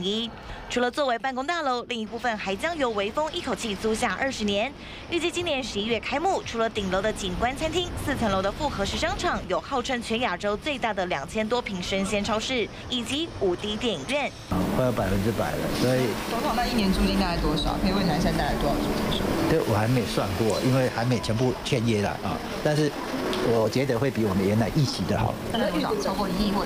一。除了作为办公大楼，另一部分还将由微风一口气租下二十年。预计今年十一月开幕。除了顶楼的景观餐厅，四层楼的复合式商场有号称全亚洲最大的两千多平生鲜超市，以及五 D 电影院。要百分之百了，所以总统那一年租金大概多少？可以为南山带来多少租金收对，我还没算过，因为还没全部签约了啊。但是我觉得会比我们原来预期的好。可能预估超过一亿或者。